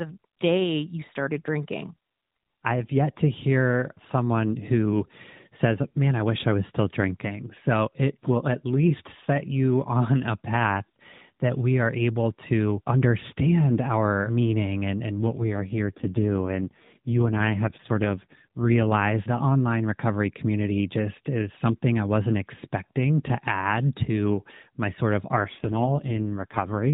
the day you started drinking I have yet to hear someone who says, Man, I wish I was still drinking. So it will at least set you on a path that we are able to understand our meaning and, and what we are here to do. And you and I have sort of realized the online recovery community just is something I wasn't expecting to add to my sort of arsenal in recovery.